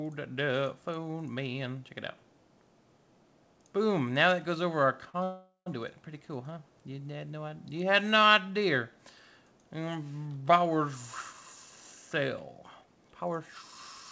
the phone, man. Check it out. Boom. Now that goes over our conduit. Pretty cool, huh? You had no idea. You had no idea. Power cell. Power